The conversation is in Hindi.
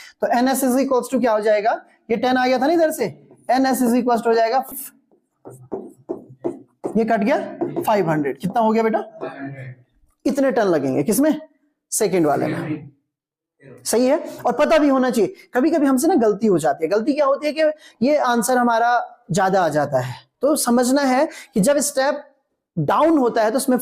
तो N S is equals to क्या हो जाएगा ये टेन आ गया था ना इधर से एन एस इज इक्वल्स हो जाएगा ये कट गया 500 कितना हो गया बेटा इतने टन लगेंगे किसमें सेकेंड वाले में सही है और पता भी होना चाहिए कभी कभी हमसे ना गलती हो जाती है गलती क्या होती है कि ये आंसर हमारा ज्यादा आ जाता है तो समझना है कि जब स्टेप डाउन होता है तो उसमें